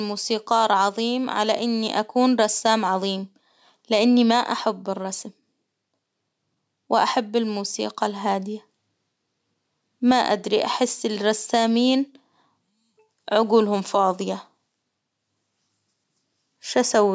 موسيقار عظيم على إني أكون رسام عظيم، لاني ما أحب الرسم، وأحب الموسيقى الهادية، ما أدري أحس الرسامين عجولهم فاضية، ش